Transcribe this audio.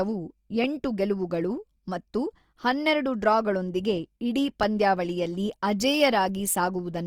ಎಂಟು ಗೆಲುವುಗಳು ಮತ್ತು ಹನ್ನೆರಡು ಡ್ರಾಗಳೊಂದಿಗೆ ಇಡೀ ಪಂದ್ಯಾವಳಿಯಲ್ಲಿ ಅಜೇಯರಾಗಿ ಸಾಗುವುದನ್ನು